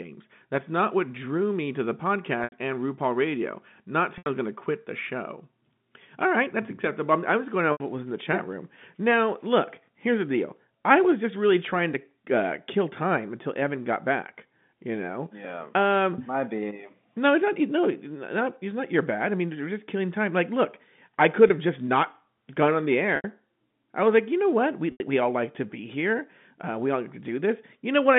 games. That's not what drew me to the podcast and RuPaul Radio. Not saying I was gonna quit the show." All right, that's acceptable. I was going off what was in the chat room. Now, look, here's the deal. I was just really trying to uh, kill time until Evan got back. You know. Yeah. Um. Might be. No, it's not. No, not. It's not your bad. I mean, we're just killing time. Like, look, I could have just not gone on the air. I was like, you know what? We we all like to be here. Uh, we all like to do this. You know what I